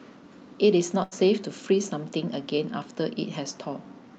it is not safe to freeze something again after it has thawed